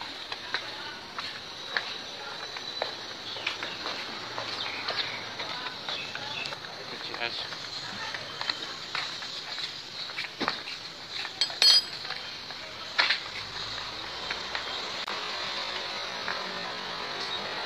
es